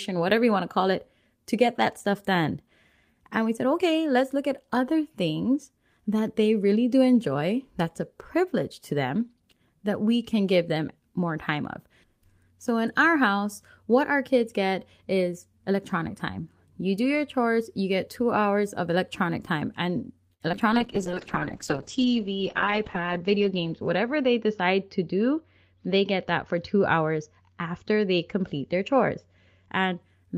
whatever you want to call it, to get that stuff done. And we said, okay, let's look at other things that they really do enjoy, that's a privilege to them, that we can give them more time of. So in our house, what our kids get is electronic time. You do your chores, you get two hours of electronic time. And electronic is electronic. So TV, iPad, video games, whatever they decide to do, they get that for two hours after they complete their chores. And